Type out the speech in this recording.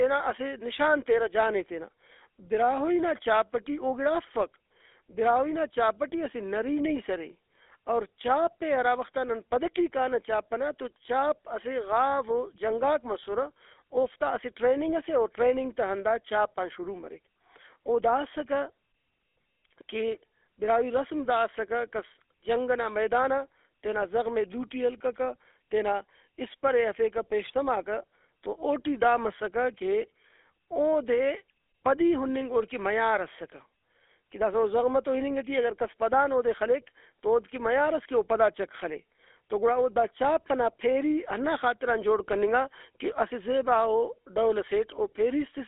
تینا اسہ نشان تیرہ جانے تینا براہوئی نا چاپ ٹی او گڑا افک براہوئی نا چاپ ٹی اسہ نرینئیس ارے اور چاپ ئے ہرا وختا نن پد ٹی کانہ چاپ ئنا تو چاپ اسہ غاو ؤ جنگاک مسرہ اوفتا اسہ ٹریننگ سے اور ٹریننگ تا ہندا چاپ آن شروع مریک او دا اسکہ کہ براہوئی رسم دا اسکہ کس جنگ ئنا میدانا تینا زغمے دُوٹی ہلککہ تینا اِسپرئے ہرفیکہ پیشتماکہ تو اوٹی دامسکہ کہ اودے پدی ہُننگ اوڑکہ معیار اسکہ کہ داسہ او زغم تو اِننگ ٹی اے اگر کس پدان اودے خلیک تو اود کہ معیار اس کہ او پدا چک خلے تو گڑا او دا چاپ ئنا پیری ہندا خاطران جوڑ کننگا کہ اسہ زیباؤ ڈولسیٹ او پیریس